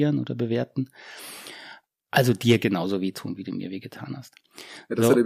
oder bewerten. Also dir genauso wehtun, wie du mir wehgetan hast. Ja, das so. erlebe